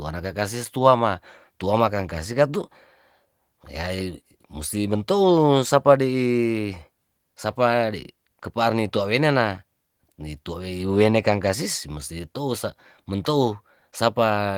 tuana kaskases tuama, tuama kang kase katu' yai musti mentulu sapa di sapa di kepaar ni tua wena na. ni wene kang kasis musti tou mentou sapa'